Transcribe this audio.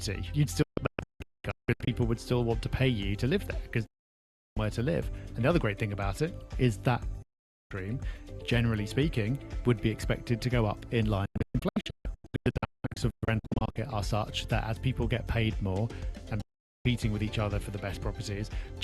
property, you'd still make rental income because people would still want to pay you to live there because somewhere to live. And the other great thing about it is that stream, generally speaking, would be expected to go up in line with inflation because the dynamics of the rental market are such that as people get paid more and competing with each other for the best properties,